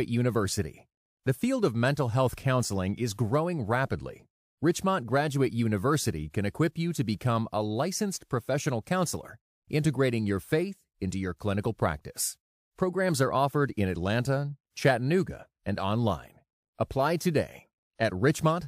University. The field of mental health counseling is growing rapidly Richmond Graduate University can equip you to become a licensed professional counselor, integrating your faith into your clinical practice. Programs are offered in Atlanta, Chattanooga, and online. Apply today at